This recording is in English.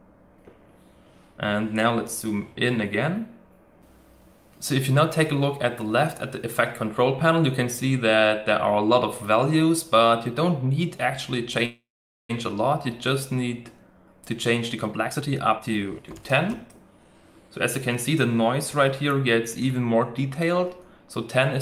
And now let's zoom in again. So if you now take a look at the left at the effect control panel, you can see that there are a lot of values, but you don't need actually change a lot. You just need to change the complexity up to, to 10. So as you can see, the noise right here gets even more detailed. So 10